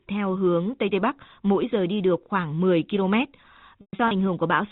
theo hướng Tây Tây Bắc, mỗi giờ đi được khoảng 10 km và do ảnh hưởng của bão số